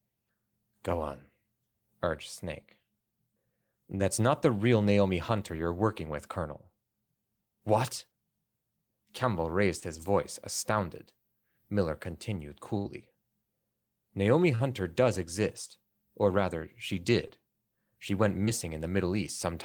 Go on, urged Snake. That's not the real Naomi Hunter you're working with, Colonel. What? Campbell raised his voice, astounded. Miller continued coolly. Naomi Hunter does exist, or rather, she did. She went missing in the Middle East some